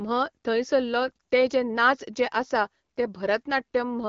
म्ह थंयसल्लो ते जे नाच जे आसा ते भरतनाट्यम् म्ह